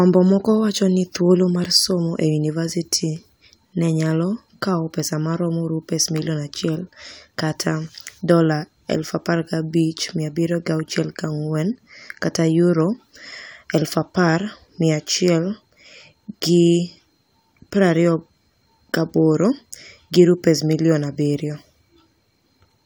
moko wacho nii thuolo mar somo e yuniivasiti ni e niyalo kawo pesa maromo rupees milioni 1 ($15,764; £10,168) - gi rupees milioni 7.